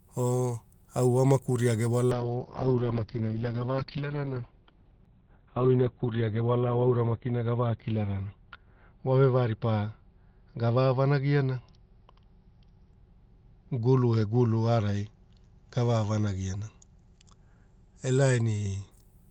o au amakuria gewalao aura maki ila gavaikilarana, au inaku gewalao aura maki gavaikilarana, vove va aripa gava a vanagiana e gulu e gulu aorai, gava avanagiana, e laini